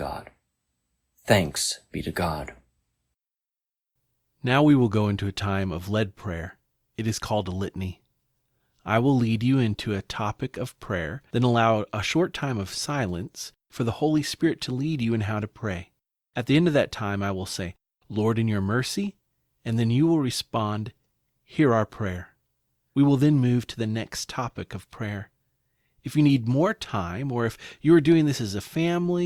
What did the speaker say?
God. Thanks be to God. Now we will go into a time of led prayer. It is called a litany. I will lead you into a topic of prayer, then allow a short time of silence for the Holy Spirit to lead you in how to pray. At the end of that time, I will say, Lord, in your mercy, and then you will respond, Hear our prayer. We will then move to the next topic of prayer. If you need more time, or if you are doing this as a family